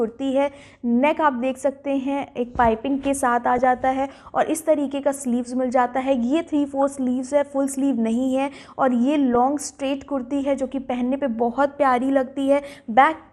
कुर्ती है नेक आप देख सकते हैं एक पाइपिंग के साथ आ जाता है और इस तरीके का स्लीव्स मिल जाता है ये थ्री फोर स्लीव्स है फुल स्लीव नहीं है और ये लॉन्ग स्ट्रेट कुर्ती है जो कि पहनने पे बहुत प्यारी लगती है बैक